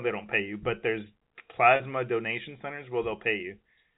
they don't pay you, but there's plasma donation centers where they'll pay you.